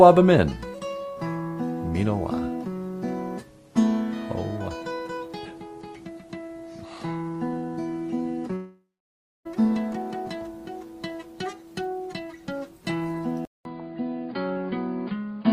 Gigawabamin. Minowa.